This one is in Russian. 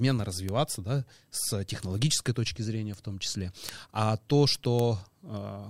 современно развиваться, да, с технологической точки зрения в том числе. А то, что э,